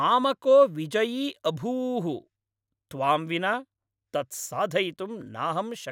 मामको विजयी अभूः! त्वां विना तत् साधयितुं नाहं